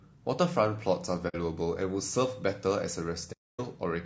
waterfront plots are valuable and would serve better as a residential or